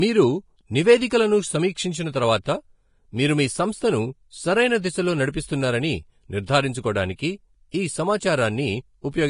మీరు నివేదికలను సమీక్షించిన తర్వాత, మీరు మీ సంస్థను సరైన దిశలో నడిపిస్తున్నారని నిర్ధారించుకోడానికి ఈ సమాచారాన్ని